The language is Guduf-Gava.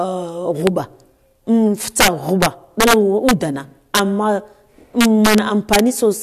ghuba in futsa ghuba ɗal udena amna men ampani sosai